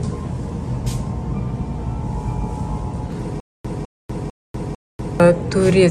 Это турецкие